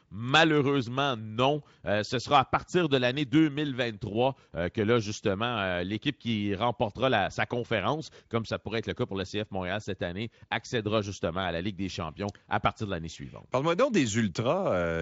Malheureusement, non. Euh, ce sera à partir de l'année 2023 euh, que là, justement, l'équipe qui remportera sa conférence, comme ça pourrait être le cas pour le CF Montréal cette année, accédera justement à la Ligue des champions à partir de l'année suivante. Parle-moi donc des ultras,